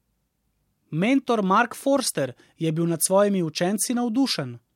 Mentor Mark Forster je bil nad svojimi učenci navdušen.